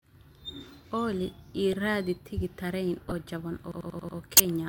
Olly, ii raadi tigidh tareen oo jaban oo Kenya